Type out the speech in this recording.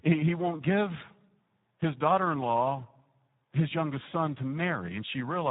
he won't give his daughter in law his youngest son to marry. And she